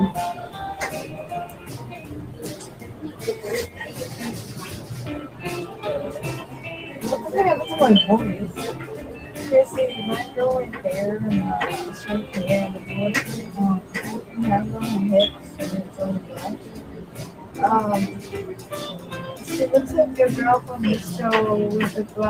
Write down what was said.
black